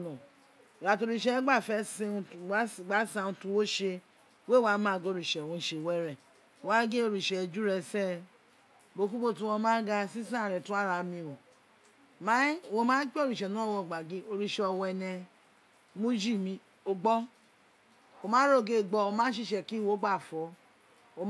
ira ti oritse gna fe sa urun ti wo tse wee wa ma gin oritse re tse were wo wa gin oritse eju re see ubo ki ubo ti wo ma gha sisan re ti ara mi o main wo ma kpe oritse ni orourowuro gba gin oritse owa ebe my tini o gbo wo ma ro gin ee gbo o ma tse itseki wo gba fo o